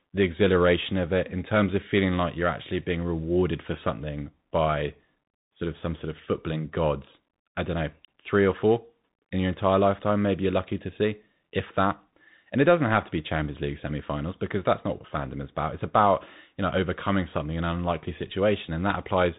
the exhilaration of it, in terms of feeling like you're actually being rewarded for something by sort of some sort of footballing gods. I don't know, three or four in your entire lifetime. Maybe you're lucky to see, if that. And it doesn't have to be Champions League semi-finals because that's not what fandom is about. It's about you know overcoming something an unlikely situation, and that applies